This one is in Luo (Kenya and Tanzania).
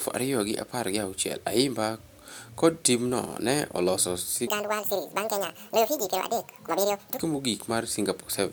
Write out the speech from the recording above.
ariyo gi apar gi auchiel, Ayimba kod timno ne oloso sigand World Series bang' Kenya loyo Fiji piero adek kuom abiriyo e tuke mogik mar Singapore